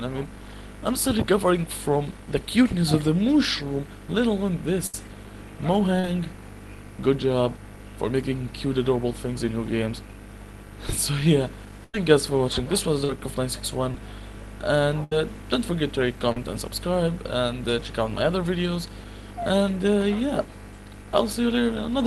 I mean I'm still recovering from the cuteness of the Mooshroom let alone this Mojang Good job for making cute adorable things in your games. so yeah, thank you guys for watching. This was DarkCraft961 and uh, don't forget to rate, comment and subscribe and uh, check out my other videos and uh, yeah, I'll see you later in another